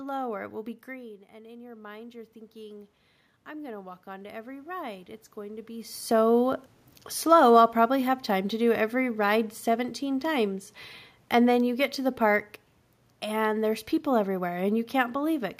low or it will be green and in your mind you're thinking I'm going to walk onto every ride. It's going to be so slow. I'll probably have time to do every ride 17 times. And then you get to the park and there's people everywhere and you can't believe it